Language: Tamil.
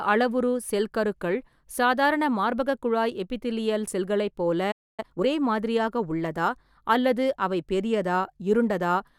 அளவுரு, செல் கருக்கள் சாதாரண மார்பகக் குழாய் எபிதிலியல் செல்களைப் போல ஒரே மாதிரியாக உள்ளதா அல்லது அவை பெரியதா, இருண்டதா